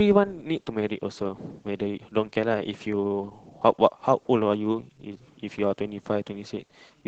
everyone need to married also whether you don't care lah if you how what how old are you is if you are twenty five twenty six